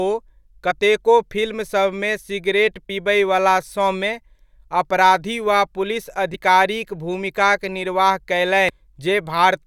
कतेको फिल्मसभमे सिगरेट पिबैवला सौम्य अपराधी वा पुलिस अधिकारीक भूमिकाक निर्वाह कयलनि जे भारतीय